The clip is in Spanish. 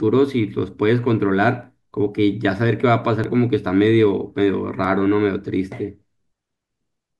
futuro, si los puedes controlar, como que ya saber qué va a pasar, como que está medio, medio raro, ¿no? Medio triste.